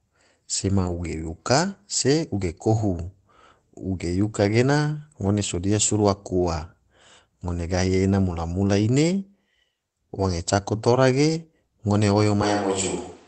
sema uge yuka se uge kohu, uge yuka gena ngone sodia suru aku ua, ngone gahi ena mula-mula ine ge wange cako tora ge ngone oyo maya moju,